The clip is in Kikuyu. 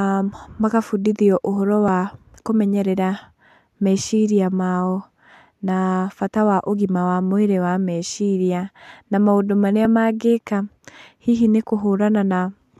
magabundithio ũhoro wa kũmenyerera meciria mao na bata wa ũgima wa mwĩrĩ wa meciria, maũndũ marĩa mangĩka hihi nnĩ kũhũrana na